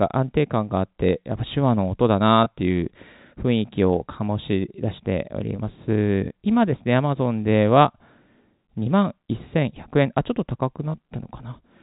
か安定感があって、やっぱ手話の音だなっていう雰囲気を醸し出しております。今ですね、Amazon では2万1100円。あ、ちょっと高くなったのかな